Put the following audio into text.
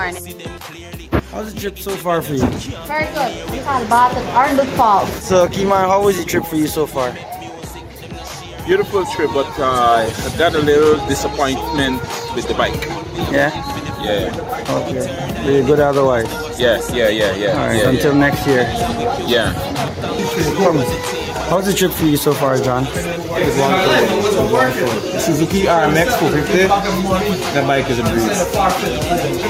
morning. How's the trip so far for you? Very good. We had bath at Arnold Falls. So, Kimar, how was the trip for you so far? Beautiful trip, but uh, I had a little disappointment with the bike. Yeah? Yeah. Okay. But you good otherwise? Yeah, yeah, yeah, yeah. Alright, yeah, until yeah. next year. Yeah. How's the trip for you so far, John? It's wonderful. It's wonderful. Suzuki RMX 450. That bike is a breeze.